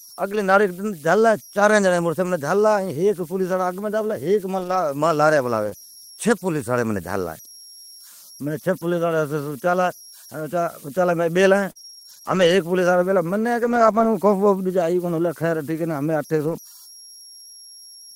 جھاللا لاری ناڑیم جھاللا، منین چارین مڑس جھاللا ھی ائین ھیک پولیساڑا ماس آگمی جا پلا ، ائین ھیک مان لاری آوی پلا ۔چھی پولیساڑین جھاللا ھی۔ منی خوف ڈجا ھئی کونی۔ ڈجی ھلی خیر